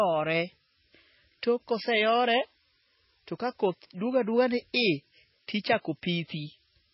iyore. Tok koseyore, to ka koth duogo aguoga ni i, tichako pithi.